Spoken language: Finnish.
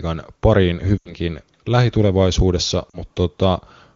pariin hyvinkin lähitulevaisuudessa, mutta tota,